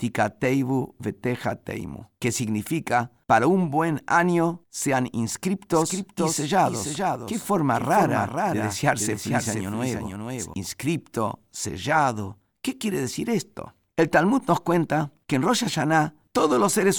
Tikateibu Veteja Teimu, que significa para un buen año sean inscriptos y sellados. Qué forma rara de desearse feliz Año Nuevo. Inscripto, sellado. ¿Qué quiere decir esto? El Talmud nos cuenta que en Rosh Hashanah todos los seres